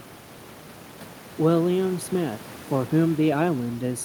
William Smith, for whom the island is